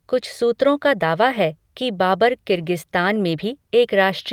कुछ सूत्रों का दावा है कि बाबर किर्गिस्तान में भी एक राष्ट्रीय